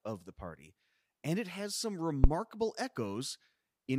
of the party. And it has some remarkable echoes in